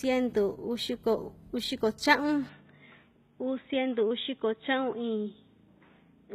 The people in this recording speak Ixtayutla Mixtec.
siendu uxiko uxiko cha'un, uu siendu uxiko cha'un iin,